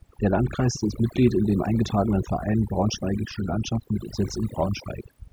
Der Landkreis ist Mitglied in dem eingetragenen Verein "Braunschweigische Landschaft" mit Sitz in Braunschweig.